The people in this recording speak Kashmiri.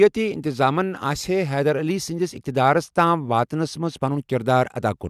مٲلِیٲتی انتظامن آسِہے حیدر علی سٕنٛدس اقتدارس تام واتنس منز پنٖن کِردار ادا